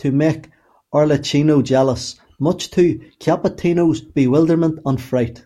to make Arlecchino jealous, much to Capitano's bewilderment and fright.